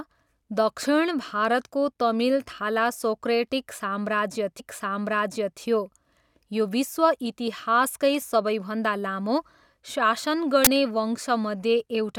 दक्षिण भारतको तमिल थालासोक्रेटिक साम्राज्य थियो। यो विश्व इतिहासकै सबैभन्दा लामो शासन गर्ने वंशमध्ये एउटा